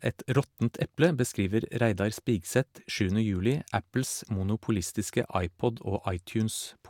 "Et råttent eple" beskriver Reidar Spigseth 7. juli Apples monopolistiske iPod- og iTunes-politikk.